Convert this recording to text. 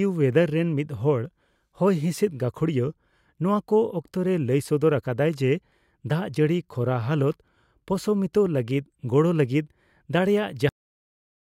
ᱮᱠᱤᱭᱩᱳᱭᱮᱫᱟᱨ ᱨᱮᱱ ᱢᱤᱫᱦᱚᱲ ᱦᱚᱭᱦᱤᱥᱤᱫ ᱜᱟᱠᱷᱩᱲᱤᱭᱟᱹ ᱱᱚᱣᱟ ᱠᱚ ᱚᱠᱛᱚ ᱨᱮᱭ ᱞᱟᱹᱭ ᱥᱚᱫᱚᱨ ᱟᱠᱟᱫᱟᱭ ᱡᱮ ᱫᱟᱜᱡᱟᱹᱲᱤ ᱠᱷᱚᱨᱟ ᱦᱟᱞᱚᱛ ᱯᱚᱥᱚᱢᱤᱛᱚ ᱞᱟᱹᱜᱤᱫ ᱜᱚᱲᱚ ᱞᱟᱹᱜᱤᱫ ᱫᱟᱲᱮᱭᱟᱭ ᱡᱟᱦᱟᱸ